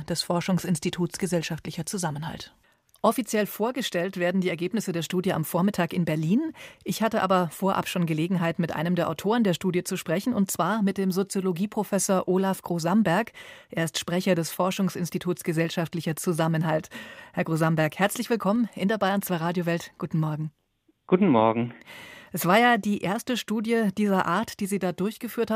des Forschungsinstituts Gesellschaftlicher Zusammenhalt. Offiziell vorgestellt werden die Ergebnisse der Studie am Vormittag in Berlin. Ich hatte aber vorab schon Gelegenheit, mit einem der Autoren der Studie zu sprechen, und zwar mit dem Soziologieprofessor Olaf Grosamberg. Er ist Sprecher des Forschungsinstituts Gesellschaftlicher Zusammenhalt. Herr Grosamberg, herzlich willkommen in der Bayern 2 Radiowelt. Guten Morgen. Guten Morgen. Es war ja die erste Studie dieser Art, die Sie da durchgeführt